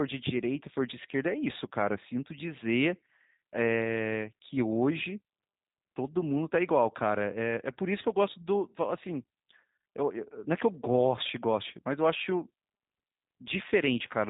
de direita, for de esquerda, é isso, cara. Sinto dizer. é, que hoje todo mundo tá igual, cara. É, é por isso que eu gosto do, falo assim, eu- eu- não é que eu goste, goste, mas eu acho diferente, cara,